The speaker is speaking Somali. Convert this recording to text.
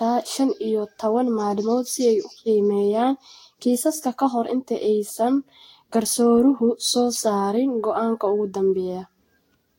shan iyo tawan maalmood si ay u qiimeeyaan kiisaska ka hor inta aysan garsooruhu soo saarin go'aanka ugu dambeeya.